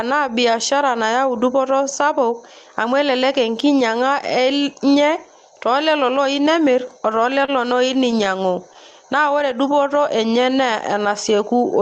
naa biashara nayau dupoto sapuk amu elelek enkinyang'a enye, tolelo oyieu nemir otoolelo oyieu ninyang'u. Na ore dupoto enye na enasieku